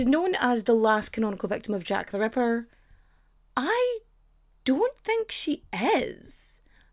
known as the last canonical victim of Jack the Ripper. I don't think she is.